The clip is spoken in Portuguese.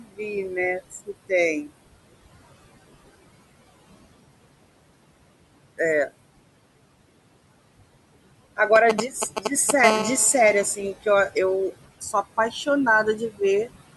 vi, né, se tem. É. Agora, de, de, sé- de série, assim, o que eu, eu sou apaixonada de ver